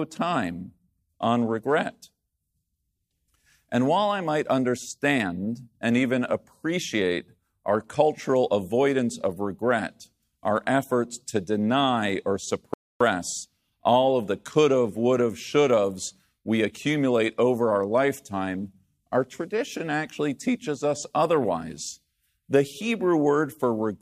time on regret. And while I might understand and even appreciate our cultural avoidance of regret, our efforts to deny or suppress all of the could have, would have, should have's we accumulate over our lifetime, our tradition actually teaches us otherwise. The Hebrew word for